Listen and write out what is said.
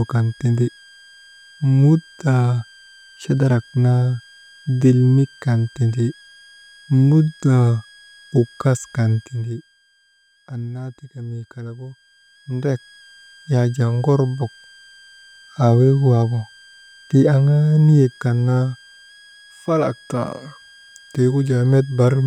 kan tindi, mutdaa chadarak naa dilmik kan tindi, mutdaa ukuas kan tindi, annaa tika mii kalagu, ndrek yak jaa ŋorbok aa wirik waagu, tii aŋaa niyek kan naa falak tan tiigu jaa met bar